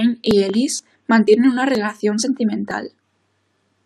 y Ellis mantienen una relación sentimental.